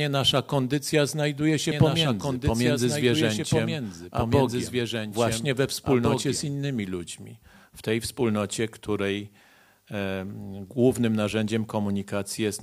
nasza kondycja znajduje się pomiędzy, pomiędzy zwierzęciem a Bogiem, właśnie we wspólnocie z innymi ludźmi, w tej wspólnocie, której e, głównym narzędziem komunikacji jest